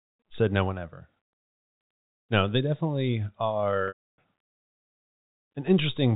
said no one ever no, they definitely are an interesting